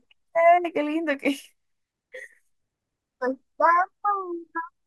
qué chévere, qué lindo, que...